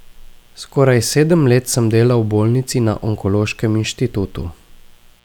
Skoraj sedem let sem delal v bolnici na onkološkem inštitutu.